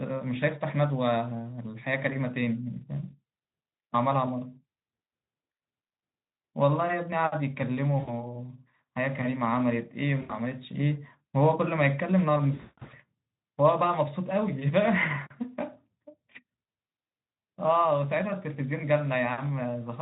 مش هيفتح ندوة الحياة كريمة تاني يعني فاهم عملها مرة والله يا ابني قعد يتكلموا حياة كريمة عملت ايه وما عملتش ايه وهو كل ما يتكلم نقعد وهو بقى مبسوط قوي فاهم اه وساعتها التلفزيون جالنا يا عم ظهرنا